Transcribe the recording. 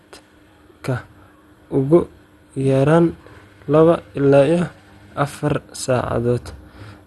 marineedka ugu yaran lawa ila afar sacadhod